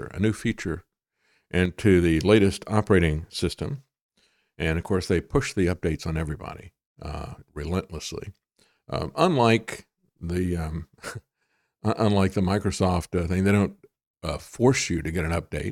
a new feature into the latest operating system. And of course, they push the updates on everybody uh, relentlessly. Um, unlike the um, unlike the Microsoft uh, thing, they don't uh, force you to get an update,